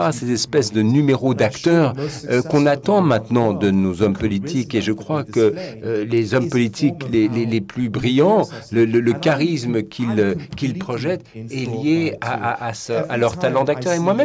ces espèces de numéros bah, d'acteurs bah, euh, qu'on attend maintenant de nos hommes politiques. Et je crois que euh, les hommes politiques les, plus brillants, le, charisme qu'ils projettent est lié à, leur talent d'acteur. Et moi-même,